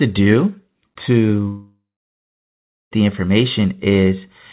to do to the information is